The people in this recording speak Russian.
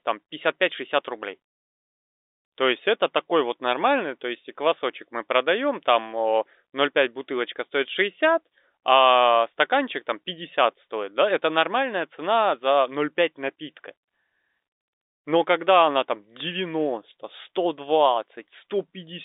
там 55-60 рублей. То есть это такой вот нормальный, то есть и квасочек мы продаем, там 0,5 бутылочка стоит 60, а стаканчик там 50 стоит, да, это нормальная цена за 0,5 напитка. Но когда она там 90, 120, 150,